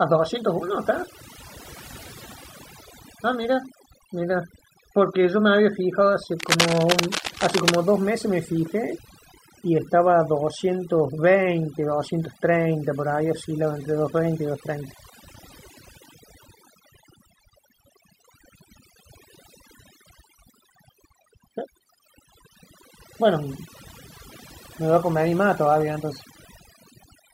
¿A doscientos uno está? Ah, mira, mira. Porque yo me había fijado hace como, un- hace como dos meses me fijé y estaba a 220, doscientos treinta por ahí oscilaba entre 220 y doscientos treinta Bueno, Me voy a comer animada todavía, entonces.